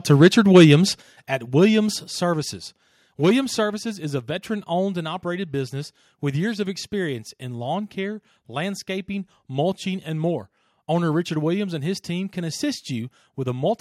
to Richard Williams at Williams Services. Williams Services is a veteran owned and operated business with years of experience in lawn care, landscaping, mulching, and more. Owner Richard Williams and his team can assist you with a